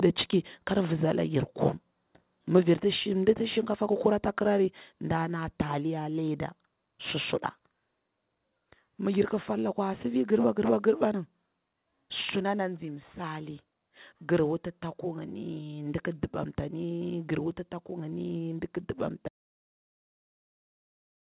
ciki kan vitsa lagir kum, mdinati shinkafa ki kur ata kirari inda ndari taliya leader su suɗa, mi njir ki fat laku a sifi girɓa girɓa girɓa rig, sunana tsi msali, gir wuti taku ngini, diki di bamdani gir wuti taku ngini dik dibamtan